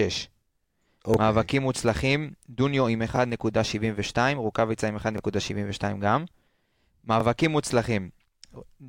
6. Okay. אוקיי. מאבקים מוצלחים, דוניו עם 1.72, רוקאביצה עם 1.72 גם. מאבקים מוצלחים,